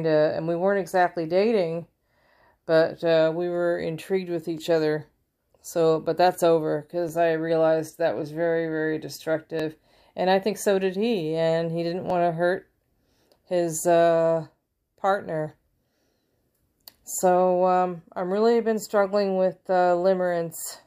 to, and we weren't exactly dating, but uh, we were intrigued with each other. So, but that's over because I realized that was very, very destructive, and I think so did he, and he didn't want to hurt his uh, partner. So um, I'm really been struggling with uh, limerence.